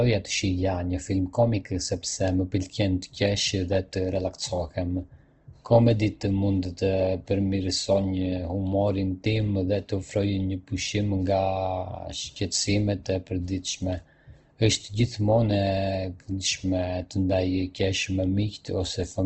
të shihja një film komik sepse më pëlqen të qesh dhe të relaksohem. Komeditë mund të përmirësojnë humorin tim dhe të ofrojnë një pushim nga shqetësimet e përditshme. Është gjithmonë e këndshme të ndaj qeshje me miqtë ose